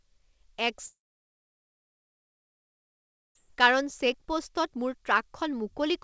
excise কাৰণ চেকপোষ্টত মোৰ ট্ৰাকখন মুকলি